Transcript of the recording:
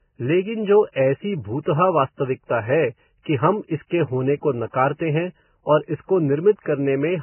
लेकिन जो ऐसी भूतहा वास्तविकता है, कि हम इसके होने को नकारते हैं, और इसको निर्मित करने में,